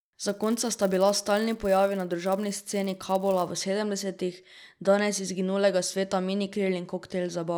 Zakonca sta bila stalni pojavi na družabni sceni Kabula v sedemdesetih, danes izginulega sveta minikril in koktajl zabav.